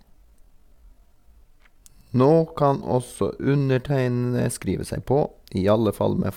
Nå kan også undertegnede skrive seg på - i alle fall med